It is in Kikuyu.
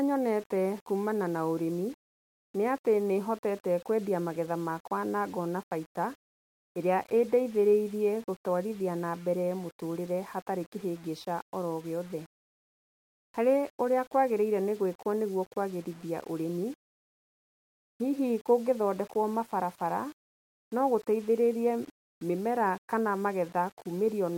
nyonete kumana na ũrĩmi, nĩatĩ nĩhotete kwendia magetha makwa na ngona baida ĩrĩa ĩndeithĩrĩirie gũtwarithia nambere mũtũrĩre hatarĩ kĩhĩngĩca oro gĩothe. Harĩ ũrĩa kwagĩrĩire nĩ gwĩkwo nĩgwo kwagĩrithia ũrĩmi, hihi kũngĩthondekwo mabarabara, no gũteithĩrĩrie mĩmera kana magetha kuumĩrio